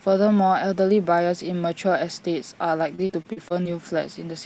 furthermore elderly buyers in mature estates are likely to prefer new flats in the